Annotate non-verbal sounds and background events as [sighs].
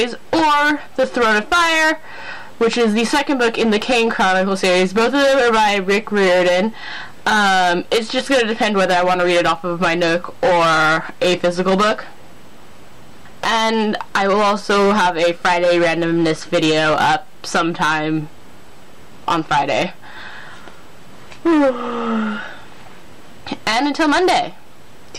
or The Throne of Fire, which is the second book in the Kane Chronicle series. Both of them are by Rick Riordan. Um, it's just going to depend whether I want to read it off of my Nook or a physical book. And I will also have a Friday randomness video up sometime on Friday. [sighs] and until Monday,